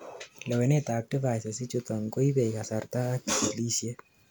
lewenetab devices ichuton koibei kasarta ak chikilishet